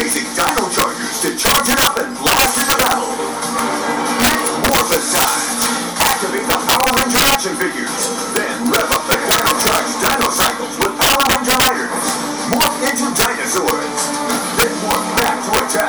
amazing Dino Chargers to charge it up and blast into battle. It's Morphin time. Activate the Power Ranger action figures. Then rev up the Dino Charge Dino Cycles with Power Ranger Riders. Morph into dinosaurs. Then morph back to attack.